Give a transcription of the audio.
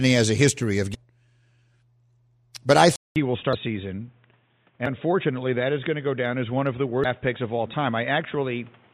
he has a history of But I think he will start season. And unfortunately, that is going to go down as one of the worst draft picks of all time. I actually